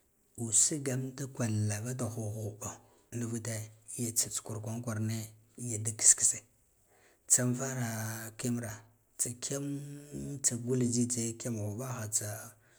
usu gam da kwal lava da ghughubo ge tsatsi kurwaran kwarane ye dik kiss kise tsan kara kigam ra tsa kiyamm tsa gal jhijhe ghubaha tsa